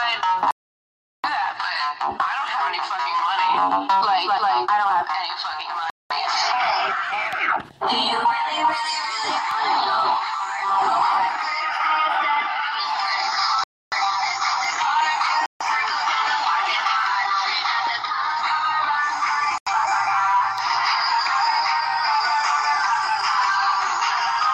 I'd, I'd that, but I don't have any fucking money. Like, like, I don't have any fucking money. Do you really, really?